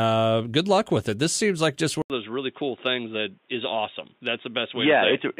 uh, good luck with it. This seems like just one of those really cool things that is awesome. That's the best way yeah, to say it.